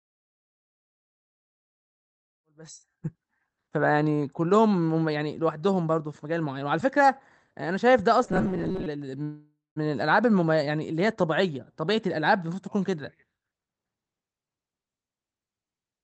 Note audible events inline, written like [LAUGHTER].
شخص اول بس كول اوف ديوتي منظور شخص اول بس [LAUGHS] فبقى يعني كلهم مم- يعني لوحدهم برضو في مجال معين وعلى فكره انا شايف ده اصلا من ال... من الالعاب الممي... يعني اللي هي الطبيعيه طبيعه الالعاب المفروض تكون كده